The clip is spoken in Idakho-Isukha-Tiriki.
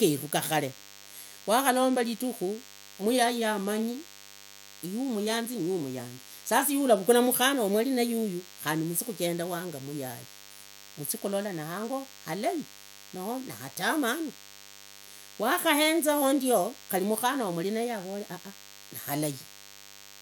galiga khare, wakhalomba ridhikhu muyai amanyi iwe umuyanzi ye akhuyanzi, sasa iwe ulavugula mukhana wari nayeuya khandi muzi kujenda wanga muyai, muzi khulola ni hango halai anoo nihango hatamanu, wakhaenzu yaho ndiono khari mukhana mwakhaveza naye harore ahah nihalai,